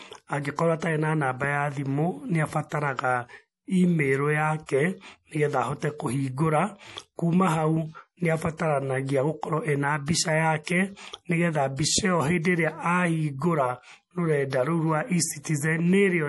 angĩkorwo atarĩ na namba ya thimũ, nĩabataraga imĩrũ yake, nĩgetha ahote kũhingũra. Kuma hau, nĩabataranagia gũkorwo ena mbica yake, nĩgetha mbica ĩyo hĩndĩ ĩrĩa ahingũra rũrenda rũu rwa eCitizen